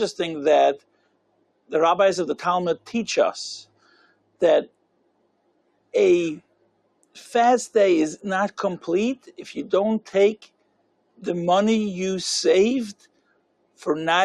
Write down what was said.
interesting that the rabbis of the Talmud teach us that a fast day is not complete if you don't take the money you saved for not